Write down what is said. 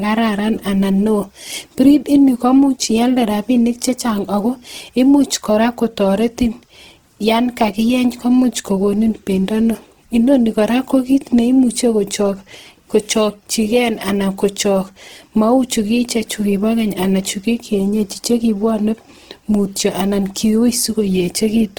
nekararan anan neoo, breed inii ko imuch ialde rabinik chechang ak ko imuch kora kotoretin yoon kakiyeny komuch kokonin bendo neoo, inoni kora ko kiit neimuche kochok, kochokyiken anan kochok mouu hukichek chukibo keny chukibo kienyeji chekibwone mutyo anan kiuui sikoyechekitun.